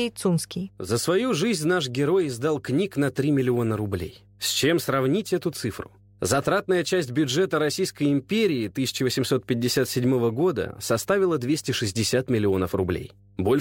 Цунский. За свою жизнь наш герой издал книг на 3 миллиона рублей. С чем сравнить эту цифру? Затратная часть бюджета Российской империи 1857 года составила 260 миллионов рублей. Больше